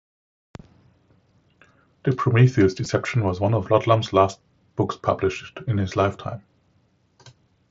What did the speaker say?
"The Prometheus Deception" was one of Ludlum's last books published in his lifetime.